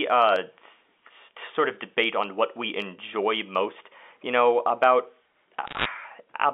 uh, s- sort of debate on what we enjoy most, you know, about uh,